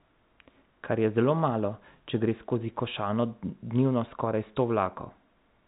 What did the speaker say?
Kar je zelo malo, če gre skozi Košano dnevno skoraj sto vlakov.